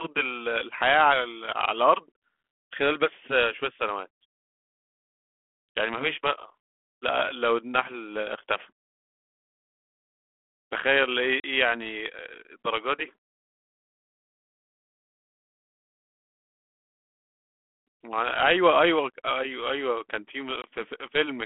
ال- الحياة على ال- على الأرض خلال بس آه، شوية سنوات يعني ما فيش بقى لا لو النحل اختفى تخيل ايه إيه يعني آه، الدرجة دي مع- ايوه ايوه ايوه ايوه كان في م- في- في فيلم